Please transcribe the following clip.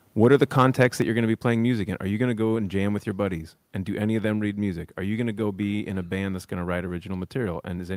What are the contexts that you're going to be playing music in? Are you going to go and jam with your buddies? And do any of them read music? Are you going to go be in a band that's going to write original material? And is